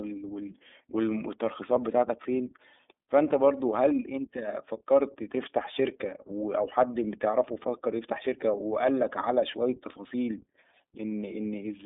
وال... وال... وال- والترخيصات بتاعتك فين فانت برضو هل انت فكرت تفتح شركة و- او حد بتعرفه فكر يفتح شركة وقال لك على شوية تفاصيل ان ان